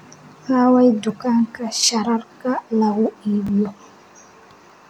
aaway dukaanka shaararka laku ibiyo